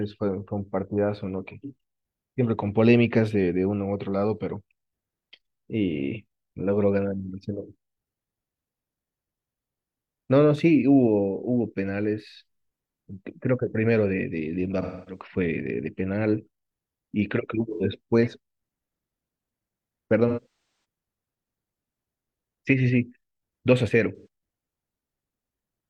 3 fue, fue partidazo, ¿no? Que siempre con polémicas de, de uno u otro lado, pero y logró ganar el Barcelona. No, no, sí, hubo, hubo penales. C- Creo que el primero de, de, de Mbappé que fue de, de penal y creo que hubo después, perdón, sí, sí, sí, 2 a cero.